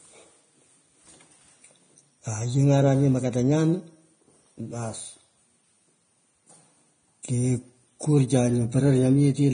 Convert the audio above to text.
Aya, yengey oran ye omto karanyan, baas. Kekor cha poror nyo mi yetei